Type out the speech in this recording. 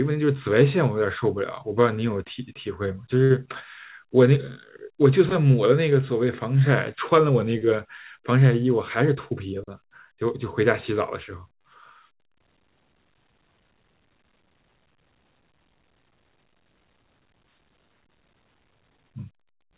个问题就是紫外线，我有点受不了。我不知道您有体体会吗？就是我那个我就算抹了那个所谓防晒，穿了我那个防晒衣，我还是秃皮子，就就回家洗澡的时候。嗯